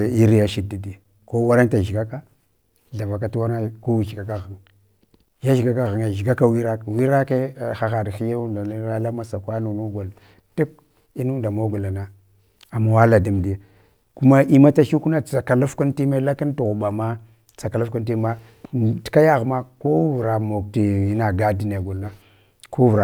inyashiɗ tadi, ko wurna gyigaka, thava ka wurna ku gyigaka gyinge, gyaghgaka gyinge, gyigaka wirak, wirake, hahaɗ huyunda la nala masakwa munugol duk inunda mogolna na amawala damɗiya kuma imatahyuk na tsakalafkun time lakun tughuba ma, tsakalafku hmma tu kayagh kuma kurura mog tina gadi na golna kuvura